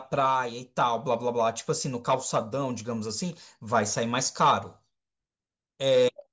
praia e tal, blá blá blá, tipo assim, no calçadão, digamos assim, vai sair mais caro.